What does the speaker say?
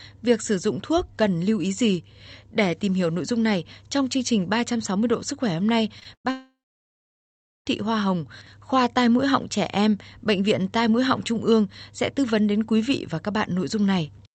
Việc sử dụng thuốc cần lưu ý gì? Để tìm hiểu nội dung này, trong chương trình 360 độ sức khỏe hôm nay, bác Thị Hoa Hồng, khoa tai mũi họng trẻ em, bệnh viện tai mũi họng Trung ương sẽ tư vấn đến quý vị và các bạn nội dung này.